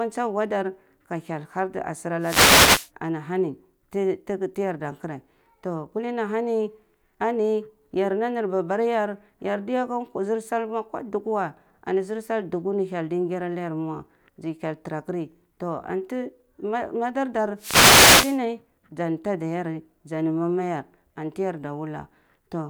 tsa vurda ka hyel hati asur anadar ana hana ti ti yarda kareh ton kuli ni ahani ani yar nam nar baba yar yar diya ka zur sal weh ko duku weh ani zursal ni duku hyel di geri ana yar weh zi hyel tura akir toh antu madadar da kulini zan tatar yar zani mama yar antiyarda wula toh.